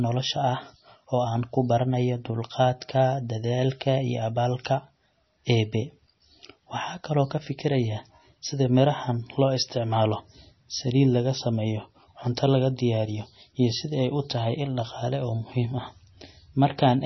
nolosha ah oo aan ku baranayo dulqaadka, dadaalka iyo abaalka Eebbe. Waxaan kaloo ka fikiray sida midhahaan loo isticmaalo saliid laga sameeyo, cunto laga diyaariyo, iyo sida ay u tahay il dhaqaale oo muhiim ah. Markaan